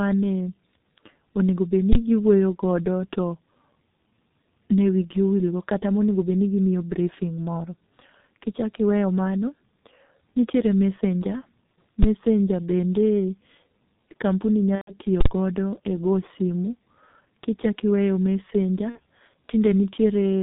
mane onego bedni gi wuoyo godo, to ne wigi owilgo, kata monego bedni gimiyo briefing moro. Kichakiweyo mano nitiere Messenger. Messenger bende kampuni nyalo tiyo godo e go simu. Kichakiweyo Messenger, tinde nitiere